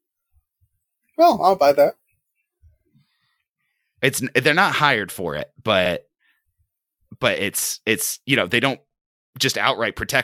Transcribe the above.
Well, I'll buy that. It's they're not hired for it, but but it's it's you know they don't just outright protect